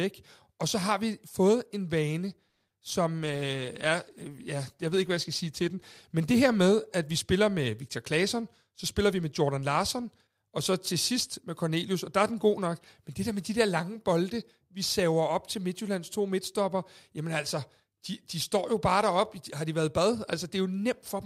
væk, og så har vi fået en vane, som øh, er, øh, ja, jeg ved ikke, hvad jeg skal sige til den, men det her med, at vi spiller med Victor Claesson, så spiller vi med Jordan Larson, og så til sidst med Cornelius, og der er den god nok. Men det der med de der lange bolde, vi saver op til Midtjyllands to midtstopper, jamen altså, de, de står jo bare deroppe, har de været bad? Altså, det er jo nemt for dem